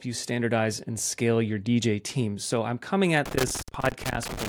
you standardize and scale your DJ teams. So I'm coming at this podcast with a